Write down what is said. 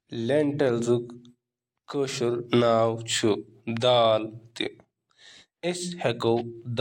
دال تیار کرنہٕ خٲطرٕ کٔرِو گۄڈٕ